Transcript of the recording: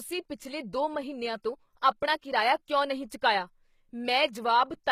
ਤੁਸੀਂ ਪਿਛਲੇ ਦੋ ਮਹੀਨਿਆਂ ਤੋਂ ਆਪਣੇ ਕਿਰਾਇਆ ਕਿਉਂ ਨਹੀਂ ਚਕਾਇਆ? ਮੈਂ ਜਵਾਬ